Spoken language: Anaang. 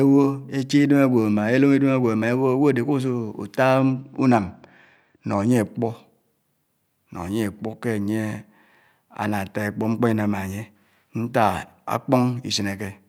ébo éché idèm águò émá èlòmo idèm ágwò émà ébò águò ádè ku usotaa unám nò anyé ekpu nò ányè ékpu ké ányé. áná taa ékpu mkpò inàmma ányè nták á ákpòng isinèké.